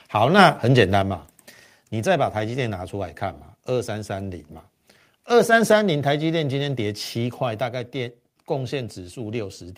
好，那很简单嘛，你再把台积电拿出来看嘛，二三三零嘛，二三三零台积电今天跌七块，大概电贡献指数六十